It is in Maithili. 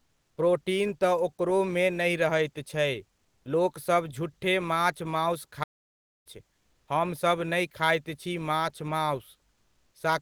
प्रोटीन तऽ ओकरोमे नहि रहैत छै, लोकसब झुठे माछ मासु अछि, हमसब नहि खाइत छी माछ मासु,